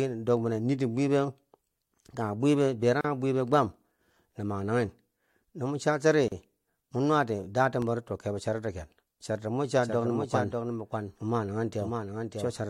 na duk binen niti bwe be kage berage bwi bwe gwam na ma nagen no mun chachariri mun mati datenbori to kebo chari to ken charito muncha dok nen bi kwan, mu managentiye cho chari